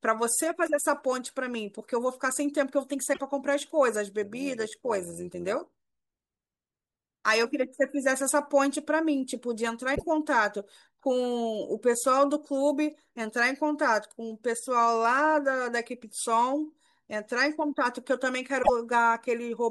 para você fazer essa ponte para mim, porque eu vou ficar sem tempo, porque eu tenho que sair para comprar as coisas, as bebidas, as coisas, entendeu? Aí eu queria que você fizesse essa ponte para mim, tipo, de entrar em contato com o pessoal do clube, entrar em contato com o pessoal lá da, da equipe de som, entrar em contato, porque eu também quero alugar aquele